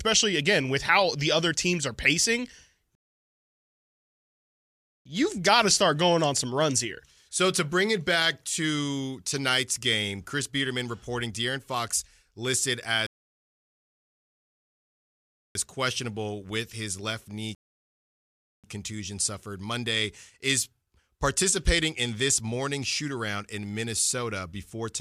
especially again with how the other teams are pacing, you've got to start going on some runs here. So to bring it back to tonight's game, Chris Biderman reporting De'Aaron Fox listed as questionable with his left knee contusion suffered Monday is participating in this morning shootaround in Minnesota before